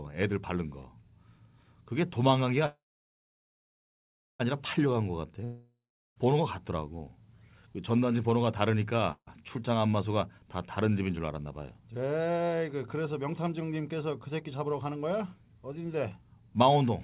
그 애들 바른 거 그게 도망간 게 아니라 팔려간 거 같아요. 번호가 같더라고. 그 전단지 번호가 다르니까 출장 안마소가 다 다른 집인 줄 알았나 봐요. 에이 그, 그래서 명탐정님께서 그 새끼 잡으러 가는 거야? 어딘데? 망원동.